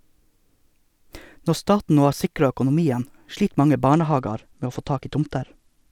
Når staten nå har sikra økonomien, slit mange barnehagar med å få tak i tomter.